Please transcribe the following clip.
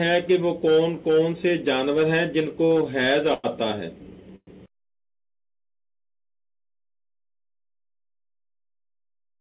है कि वो कौन कौन से जानवर हैं जिनको हैज आता है